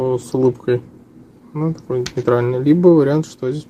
с улыбкой, ну, такой нейтральный, либо вариант, что здесь